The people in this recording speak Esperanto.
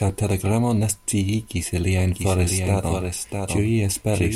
Ĉar telegramo ne sciigis ilian forrestadon, ĉiuj esperis,